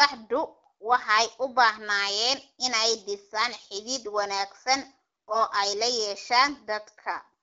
Madaxdu waxay u baahnaayeen inay dhisaan xidhiidh wanaagsan oo ay la yeeshaan dadka.